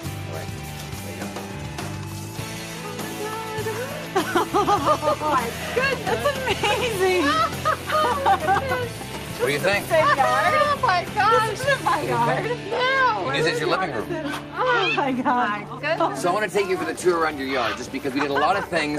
right. There you go. Oh my goodness. That's amazing. oh my goodness. What do you think? oh my gosh. This isn't my yard. No. It is at your living room. Oh my god. So I want to take you for the tour around your yard just because we did a lot of things.